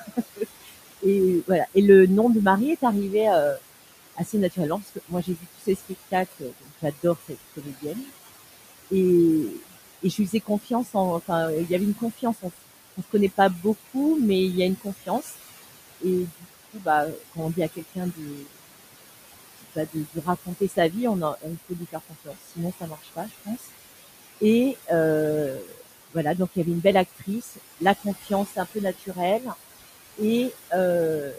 et voilà. Et le nom de Marie est arrivé euh, assez naturellement, parce que moi j'ai vu tous ces spectacles, donc j'adore cette comédienne. Et, et, je lui faisais confiance. enfin, il y avait une confiance. On, ne se connaît pas beaucoup, mais il y a une confiance. Et du coup, bah, quand on dit à quelqu'un de bah, de, raconter sa vie. On euh, il faut lui faire confiance, sinon ça marche pas, je pense. Et euh, voilà, donc il y avait une belle actrice, la confiance un peu naturelle, et, euh,